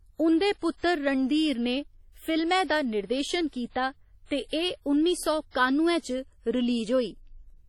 उं'दे पुत्तर रणधीर ने फिल्मै दा निर्देशन कीता ते एह्‌‌ उन्नी सौ कानुए च रिलीज होई।